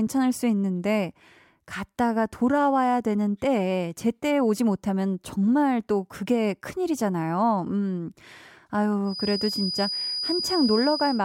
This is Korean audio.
괜찮을 수 있는데, 갔다가 돌아와야 되는 때에 제때 오지 못하면 정말 또 그게 큰일이잖아요. 음. 아유, 그래도 진짜 한창 놀러 갈